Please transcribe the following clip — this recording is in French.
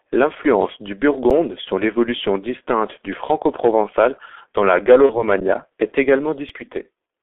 L'influence du burgonde sur l'évolution distincte du francoprovençal dans la Gallo-Romania est également discutée.